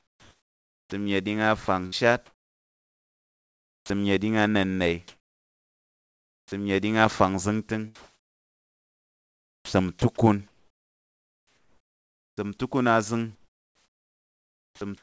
ìsəm nnəɗing afangshat, ìsəm nnəɗing anna̱ne, ìsəm nnəɗing afangzəngtəng, ìsəm tukun, ìsəm tukun azəng, ìsəm